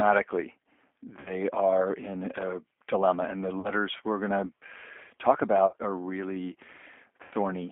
automatically they are in a dilemma. And the letters we're going to talk about are really thorny.